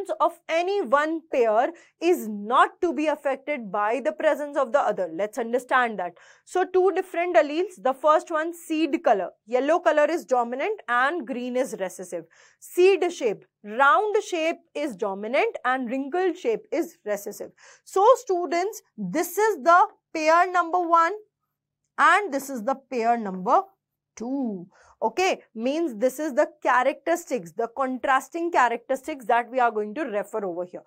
of any one pair is not to be affected by the presence of the other. Let's understand that. So two different alleles, the first one seed color color. Yellow color is dominant and green is recessive. Seed shape, round shape is dominant and wrinkled shape is recessive. So students, this is the pair number 1 and this is the pair number 2 okay means this is the characteristics the contrasting characteristics that we are going to refer over here